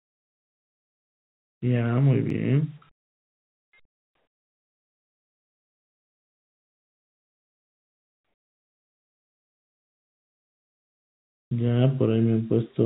Ya, muy bien. Ya, por ahí me han puesto